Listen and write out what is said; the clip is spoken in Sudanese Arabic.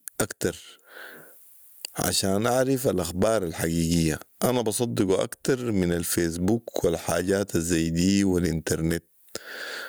اكتر ،عشان اعرف الاخبارالحقيقيه ، انا بصدقة اكتر من الفيس بوك والحاجات الزي دي والنترنت